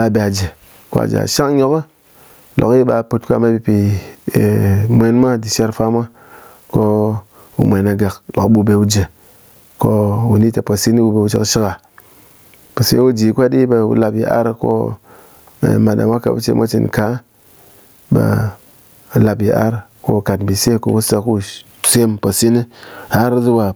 ghá be ghá ji ko ghá ji ghá shang nyok, lok ɓe ghá put ko ghá met pɨ pi mwen mwa dɨ shɨr fa mwa, ko wu mwen kɨ gak, lok ɓe wu be wu ji ko wu ni te posin be wu be wu ji kɨ shɨk'a, wu ji kwat be wu lap yi'ar ko mat da mwa kat bɨce ko mwa cɨn ka, ɓe lap yi'ar ko wu kat mbise ko wu se ko wu sem posin har zuwa